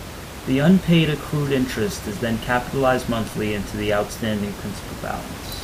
The unpaid accrued interest is then capitalized monthly into the outstanding principal balance.